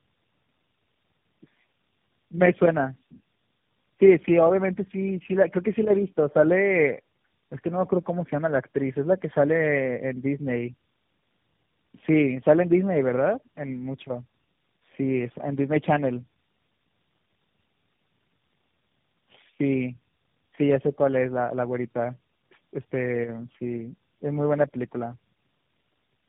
Me suena. Sí, sí, obviamente sí, sí la, creo que sí la he visto. Sale, es que no me acuerdo cómo se llama la actriz, es la que sale en Disney. Sí, sale en Disney, ¿verdad? En mucho. Sí, es en Disney Channel. Sí, sí, ya sé cuál es la, la güerita. Es- Este, sí, es muy buena película.